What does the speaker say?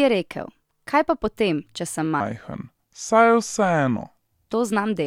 je rekel: 'Kaj pa potem, če sem majhen, saj je vseeno, to znam